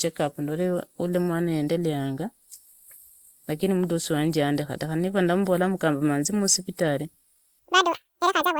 up valole khui mwana yaandeleanga, lakini mudosi wanje yandekha ta, khari niva ndambolanga mugamba manzi mwiritali, yarekha za avola